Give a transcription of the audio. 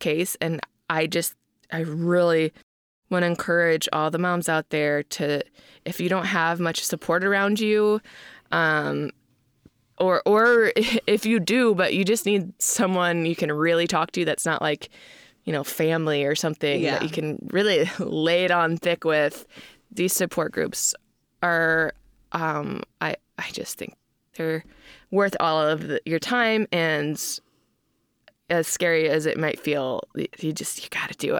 case, and I just I really want to encourage all the moms out there to, if you don't have much support around you, um, or or if you do but you just need someone you can really talk to that's not like you know family or something yeah. that you can really lay it on thick with these support groups are um, i i just think they're worth all of the, your time and as scary as it might feel you just you got to do it